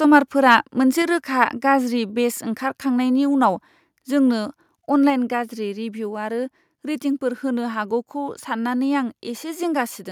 कास्ट'मारफोरा मोनसे रोखा गाज्रि बेच ओंखारखांनायनि उनाव जोंनो अनलाइन गाज्रि रिभिउ आरो रेटिंफोर होनो हागौखौ सान्नानै आं एसे जिंगा सिदों।